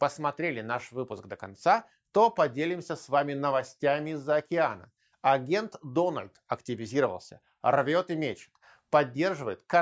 посмотрели наш выпуск до конца, то поделимся с вами новостями из-за океана. Агент Дональд активизировался, рвет и мечет поддерживает